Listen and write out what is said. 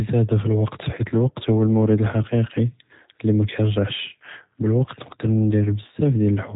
אלאסתזאדה פי אלוואקּת חית אלוואקּת הוא אלמוּרְד אלחקי לִי מָכִירגּעש, ב־אלוואקּת נקדאר נדר בזיאף דיאל